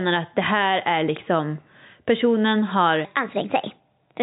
att det här är liksom, personen har ansträngt sig.